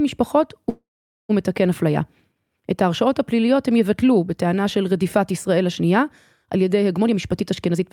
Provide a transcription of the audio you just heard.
משפחות ומתקן אפליה. את ההרשעות הפליליות הם יבטלו בטענה של רדיפת ישראל השנייה, על ידי הגמוניה משפטית אשכנזית